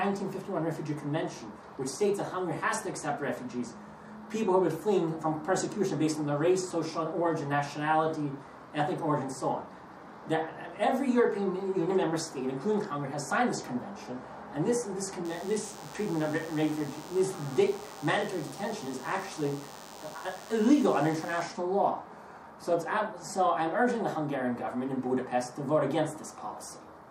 1951 Refugee Convention, which states that Hungary has to accept refugees, people who have been fleeing from persecution based on their race, social origin, nationality, ethnic origin, and so on. That every European Union member state, including Hungary, has signed this convention, and this this this treatment of refugees, this mandatory detention, is actually uh, illegal under international law. So, so I'm urging the Hungarian government in Budapest to vote against this policy.